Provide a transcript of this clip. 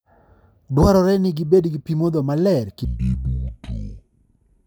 Dwarore ni gibed gi pi modho maler kinde duto.